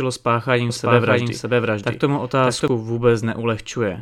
spácháním sebevraždy. Tak tomu otázku vůbec neulehčuje.